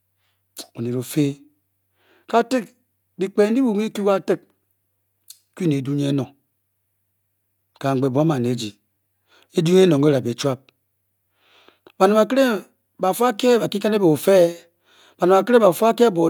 baned ba fi ba ke offe anna be ba kei ne apa be ba kia